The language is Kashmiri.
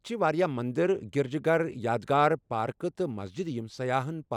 چھِ واریاہ مَندر، گِرجہٕ گَر، یادگارٕ، پارکہٕ تہٕ مسجدٕ یِم سیاحن